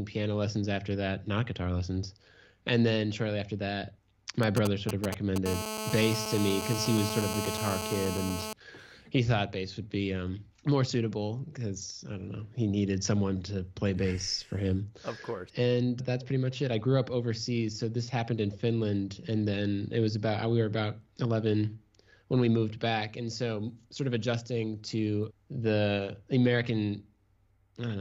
piano lessons after that, not guitar lessons. And then shortly after that, my brother sort of recommended bass to me because he was sort of the guitar kid and he thought bass would be um, more suitable because I don't know he needed someone to play bass for him. Of course. And that's pretty much it. I grew up overseas, so this happened in Finland, and then it was about we were about eleven when we moved back, and so sort of adjusting to the American, I don't